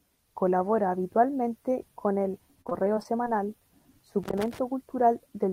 Colabora habitualmente con el "Correo Semanal", suplemento cultural del